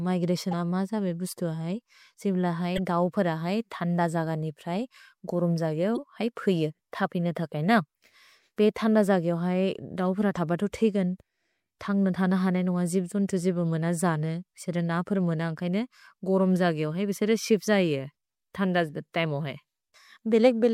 Migration अ मज बेबुस्तुअ है। जिब्ल है दौपर है थन्द जग निप है। गोरोम् जगेउ है फुइअ। थपिन थकएन। पे थन्द जगेउ है दौपर थपतु थेगन्। थन्ग् न थन हनेनुअ जिब्जुन्तु जिबु मन जने। सेर नफर मन कैन गोरोम् जगेउ है। भेसेर सिप्जैअ थन्द तैमो है। भेलेक्